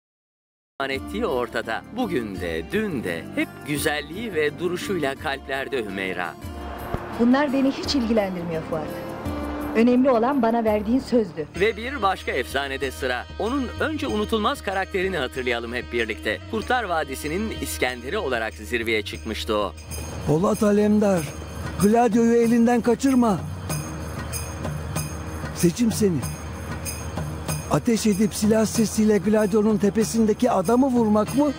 ettiği ortada. Bugün de, dün de hep güzelliği ve duruşuyla kalplerde Hümeyra. Bunlar beni hiç ilgilendirmiyor Fuat. Önemli olan bana verdiğin sözdü. Ve bir başka efsanede sıra. Onun önce unutulmaz karakterini hatırlayalım hep birlikte. Kurtlar Vadisi'nin İskender'i olarak zirveye çıkmıştı o. Polat Alemdar Gladio'yu elinden kaçırma. Seçim seni. Ateş edip silah sesiyle Gladio'nun tepesindeki adamı vurmak mı?